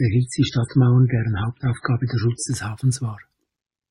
erhielt sie Stadtmauern, deren Hauptaufgabe der Schutz des Hafens war.